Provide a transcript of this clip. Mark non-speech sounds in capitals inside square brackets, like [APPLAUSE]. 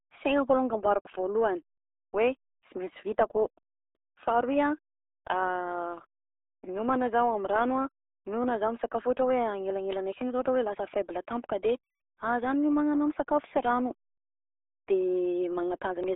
saignako alongany amboariko voalohany hoe sy mainsy vitako io, faharoy a [HESITATION] miomagna zaho amy ragno a, miomagna zaho amy sakafo ohatra hoe agnelagnelany akeny zao ohatra hoe lasa faible tampoka de any zany no hiomanana amy sakafo sy rano de magnanant-